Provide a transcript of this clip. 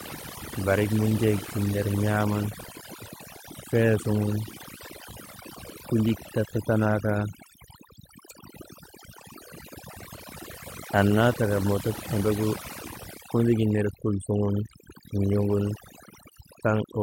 barik monjayik gin ner n̰aaman feesuŋun kundik ti tatanaa kaa annaa taka mootok embegu kundigin ner tul suŋun n̰oŋun taŋ